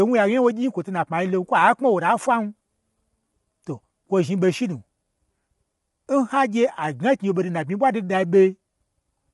n wo gyin kwoto n napmai lo, kwo a kpma wo wota fwan, to kwo zhni ɓo shinu, n ha gye a gnaknyi ɓodo n na bmyi ɓwa da dai ɓe,